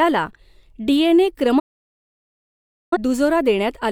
गटाला डीएनए दुजोरा देण्यात आलेला